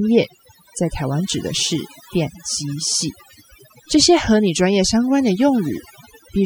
业在台湾指的是电机系。这些和你专业相关的用语，必